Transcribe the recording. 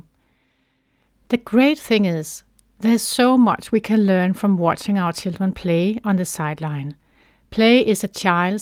The great thing is, there's so much we can learn from watching our children play on the sideline. Play is a child's